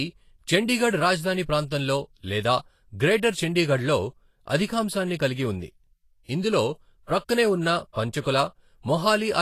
చండీగఢ్ రాజధాని ప్రాంతంలో లేదా గ్రేటర్ చండీగఢ్లో అధికాంశాన్ని కలిగి ఉంది, ఇందులో ప్రక్కనే ఉన్న పంచకుల, మొహాలీ